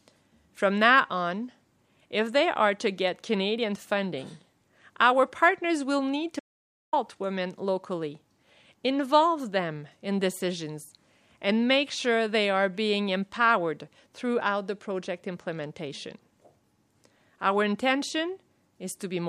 From now on, if they are to get Canadian funding, our partners will need to consult women locally, involve them in decisions, and make sure they are being empowered throughout the project implementation. Our intention is to be